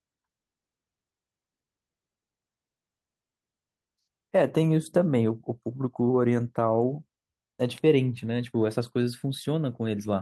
É, tem isso também. O, o público oriental é diferente, né? Tipo, essas coisas funcionam com eles lá.